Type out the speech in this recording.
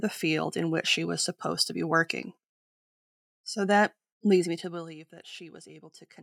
the field in which she was supposed to be working. So that leads me to believe that she was able to